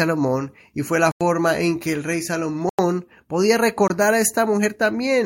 Salomón y fue la forma en que el rey Salomón podía recordar a esta mujer también.